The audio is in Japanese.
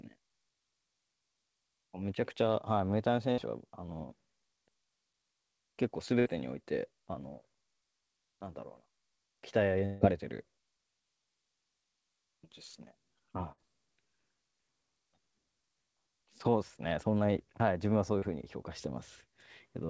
ね。めちゃくちゃ、はい、ムエタイの選手は、あの、結構すべてにおいて、あの、なんだろうな、鍛えかれてるですね。はいそうですね。そんなに、はい、自分はそういうふうに評価してます。けど、